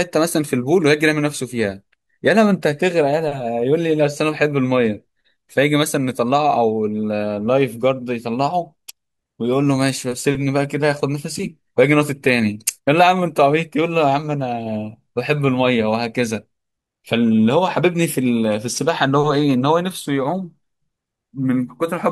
حته مثلا في البول ويجري من نفسه فيها يلا ما انت هتغرق يلا يقول لي لا أصل انا بحب المايه فيجي مثلا نطلعه او ال- اللايف جارد يطلعه ويقول له ماشي بس سيبني بقى كده اخد نفسي واجي نط التاني يقول له يا عم انت عبيط يقول له يا عم انا بحب الميه وهكذا فاللي هو حببني في ال- في السباحه ان هو ايه ان هو نفسه يعوم من كتر